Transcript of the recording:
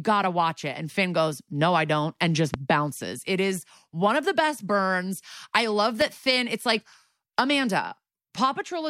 gotta watch it. And Finn goes, No, I don't, and just bounces. It is one of the best burns. I love that Finn, it's like, Amanda, Paw Patrol